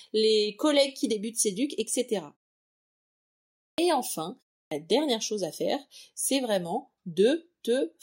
les collègues qui débutent s'éduquent, etc. Et enfin, la dernière chose à faire, c'est vraiment de te